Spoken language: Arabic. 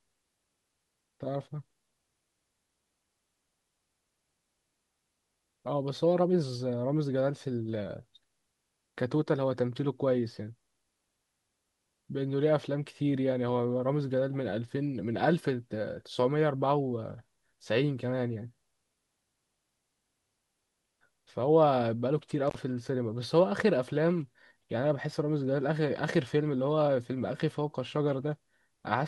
تعرفه اه بس هو رامز رامز جلال في الكتوتة اللي هو تمثيله كويس يعني بانه ليه افلام كتير يعني هو رامز جلال من 2000 من 1994 كمان يعني فهو بقاله كتير قوي في السينما بس هو اخر افلام يعني انا بحس رامز جلال اخر اخر فيلم اللي هو فيلم اخي فوق الشجر ده حاسس